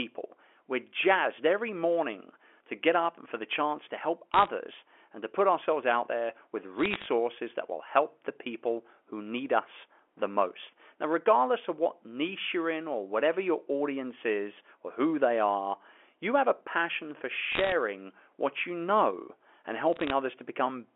people. We're jazzed every morning to get up and for the chance to help others and to put ourselves out there with resources that will help the people who need us the most. Now, regardless of what niche you're in or whatever your audience is or who they are, you have a passion for sharing what you know and helping others to become